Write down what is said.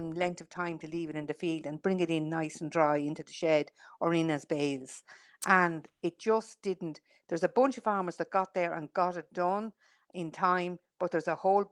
length of time to leave it in the field and bring it in nice and dry into the shed or in as bales. And it just didn't. There's a bunch of farmers that got there and got it done in time but there's a whole